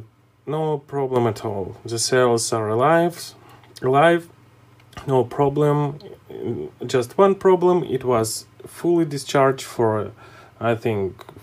no problem at all the cells are alive alive no problem just one problem it was fully discharged for i think